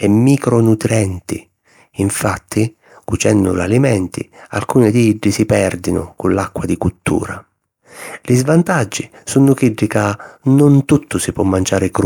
e micro-nutrenti (infatti, cucennu l'alimenti, alcuni di iddi si pèrdinu cu l'acqua di cuttura); li svantaggi sunnu chiddi ca non tuttu si po manciari